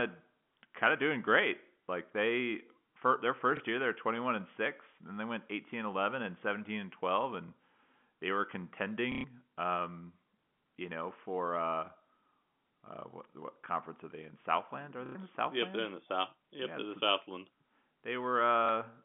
of kind of doing great. Like they for their first year they were 21 and 6 then they went 18 and 11 and 17 and 12 and they were contending um, you know for uh, uh, what, what conference are they in southland are in the southland yep they're in the south yep yeah, they're the southland they were uh,